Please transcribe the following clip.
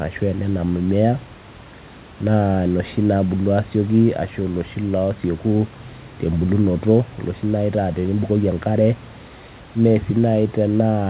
nanyorr naa noshii naabulu asiokii noshii naa tenimibukaki enkare